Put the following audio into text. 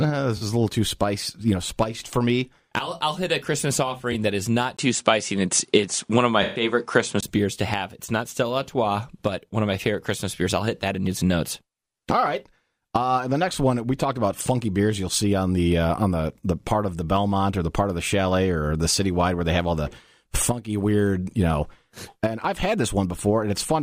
uh, this is a little too spiced, you know, spiced for me. I'll, I'll hit a Christmas offering that is not too spicy, and it's it's one of my favorite Christmas beers to have. It's not Stella Artois, but one of my favorite Christmas beers. I'll hit that in news and notes. All right. Uh, the next one we talked about funky beers. You'll see on the uh, on the the part of the Belmont or the part of the chalet or the citywide where they have all the funky weird, you know. And I've had this one before, and it's fun